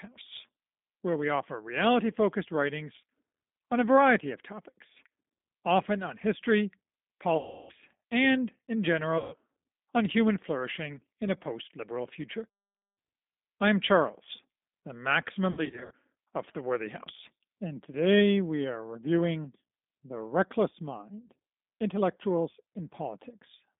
House, where we offer reality focused writings on a variety of topics, often on history, politics, and, in general, on human flourishing in a post liberal future. I am Charles, the maximum leader of the Worthy House, and today we are reviewing The Reckless Mind Intellectuals in Politics